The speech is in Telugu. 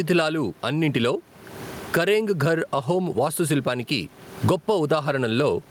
శిథిలాలు అన్నింటిలో, కరేంగ్ ఘర్ అహోమ్ వాస్తుశిల్పానికి గొప్ప ఉదాహరణల్లో